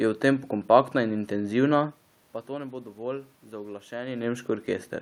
je v tem kompaktna in intenzivna, pa to ne bo dovolj za uglašeni nemški orkester.